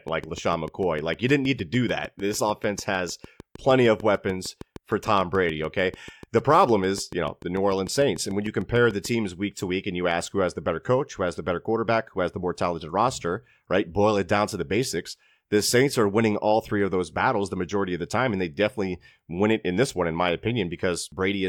like LeSean McCoy. Like, you didn't need to do that. This offense has plenty of weapons for Tom Brady, okay? The problem is, you know, the New Orleans Saints. And when you compare the teams week to week and you ask who has the better coach, who has the better quarterback, who has the more talented roster, right? Boil it down to the basics the Saints are winning all three of those battles the majority of the time, and they definitely win it in this one, in my opinion, because Brady